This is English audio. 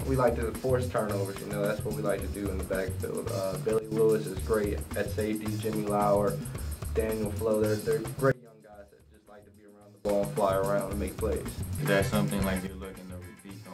we like to force turnovers. You know, that's what we like to do in the backfield. Uh, Billy Lewis is great at safety. Jimmy Lauer, Daniel Flo, they're, they're great young guys that just like to be around the ball and fly around and make plays. Is that something like you're looking to repeat